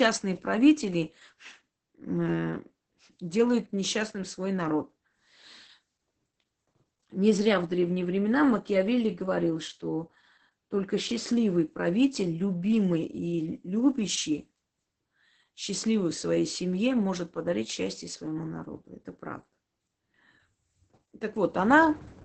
несчастные правители э, делают несчастным свой народ. Не зря в древние времена Макиавелли говорил, что только счастливый правитель, любимый и любящий, счастливый в своей семье, может подарить счастье своему народу. Это правда. Так вот, она...